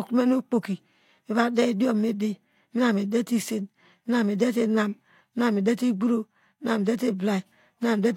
okome nu okpoki miva de idiom midi mina midete isen mina midete isen mina midete inm midete iboro medete iblayi